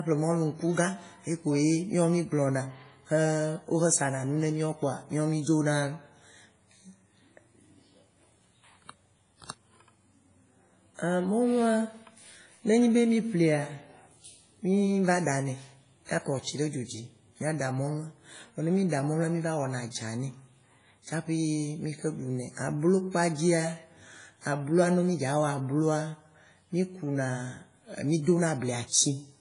mìaƒle mɔlu ŋkugã ye kpoe mìɔ mì gblɔna wo xe sana nu ne mì kpoa mìɔ mì dzona.. Anh mɔlua ne nye be mì ƒlea, mì va ɖanɛ, mìa kɔ tsi ɖe dzodzi, mìa ɖa mɔlu. Vɔa ne mì ɖa mɔlua, mì va wɔna dza nɛ, tsaƒe mí xe ɖu nɛ. Ablo kpadzia, ablo ne mì dza wɔ abloa, mì kuna mì dona blia tsi,